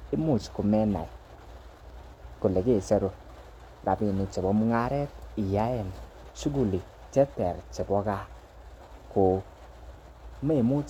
imuch komenai kole kecheru rabinik chebo mung'aret iyaen shughuli che ter chebo gaa ko memuche